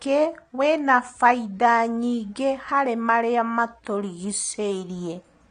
wĩna bainda nyingĩ harĩ marĩa matũrigicĩirie.